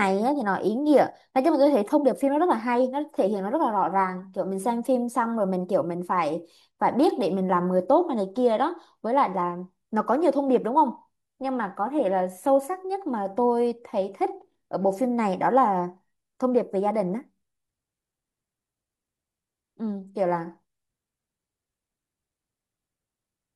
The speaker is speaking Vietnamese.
này á, thì nó ý nghĩa nói chung là tôi thấy thông điệp phim nó rất là hay nó thể hiện nó rất là rõ ràng kiểu mình xem phim xong rồi mình kiểu mình phải phải biết để mình làm người tốt này, này kia đó với lại là nó có nhiều thông điệp đúng không nhưng mà có thể là sâu sắc nhất mà tôi thấy thích ở bộ phim này đó là thông điệp về gia đình á ừ, kiểu là